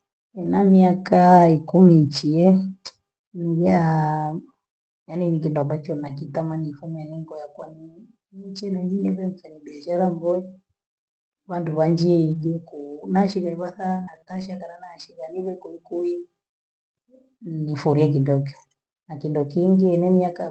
Emani akaa ekuminchie nivyahaa yaani ni kitu ambacho nakitamani nifanye niko yakua mimi nimchi nalieleki, chana biashara ambayo vandu vanjii jukuu, nashile vesaa natansha ngala nashiba nijekulikuu, nifolieji dokiyo na kindo kingia eneaka